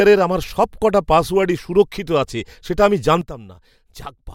আমার সবক'টা পাসওয়ার্ডই সুরক্ষিত আছে সেটা আমি জানতাম না। যাক